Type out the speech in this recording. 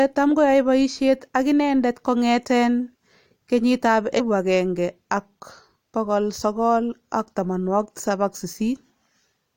tamkoyae boyisyeet akinendet kong'eteen 1978